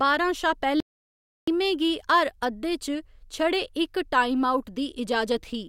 बारां शा पैह्‌लें, टीमें गी हर अद्धे च छड़े इक टाइमआउट दी इजाजत ही।